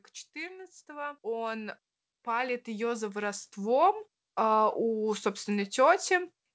XIV. Он палит ее за воровством э, у собственной тети